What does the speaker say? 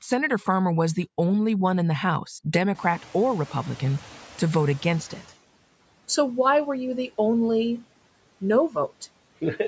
Senator Farmer was the only one in the House, Democrat or Republican, to vote against it. So, why were you the only no vote?